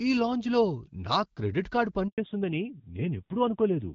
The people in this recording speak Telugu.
ఈ లాంజ్లో నా క్రెడిట్ కార్డ్ పని చేస్తుందని నేనెప్పుడూ అనుకోలేదు!